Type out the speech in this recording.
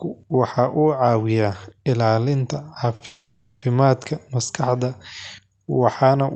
waxa uu caawiyaa ilaalinta caafimaadka maskaxda waxana